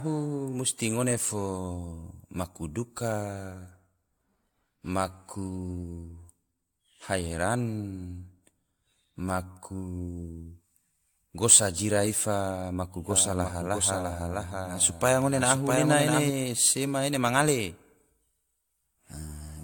musti ngone fo maku duka, maku haeran, maku gosa jira ifa, maku gosa laha-laha. supaya ngone ahu nena sema ene ma ngale.